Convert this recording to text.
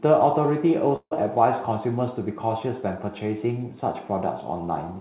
the authority also advised consumers to be cautious when purchasing such products online